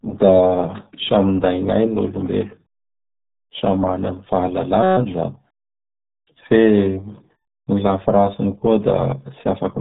da samy minday gnainy gn' olombelo. Samy mana gny fahalalany zany. Fe gny lafy ratsiny koa da tsy afaky